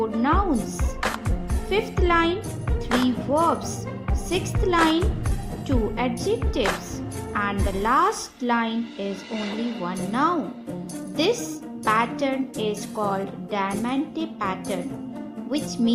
nouns fifth line three verbs sixth line two adjectives and the last line is only one noun this pattern is called diamante pattern, which